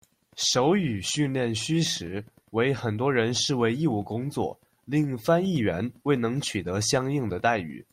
手语训练需时，惟很多人视为义务工作，令翻译员未能取得相应的待遇。